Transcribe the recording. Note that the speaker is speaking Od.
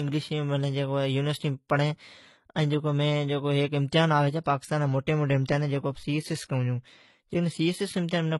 یونیورسٹیم پڑیں۔ ھیک پاکستانا جی موٹی امتحاں آوی چھی۔ ایں امتحاں